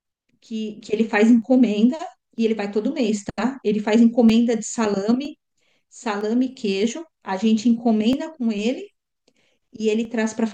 que, que ele faz encomenda e ele vai todo mês, tá? Ele faz encomenda de salame, salame e queijo. A gente encomenda com ele e ele traz para a